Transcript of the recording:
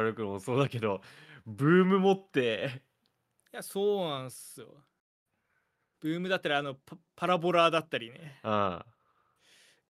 歩くのもそうだけど、ブーム持って。いや、そうなんすよ。ブームだったら、あのパ、パラボラだったりね。ああ。